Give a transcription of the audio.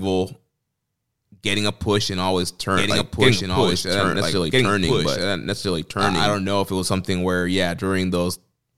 Evil getting a push and always turn like getting a push, uh, not necessarily turning, but uh, I don't know if it was something where yeah, during those